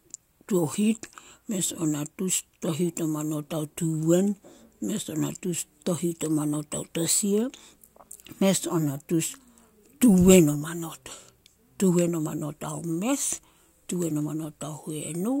tohit, mes o natus tohit o manot ao tuwen, mes o natus tohit o manot ao tosia, mes o natus tuwen o manot. Tuwen o manot ao mes, tuwen o manot ao huenu,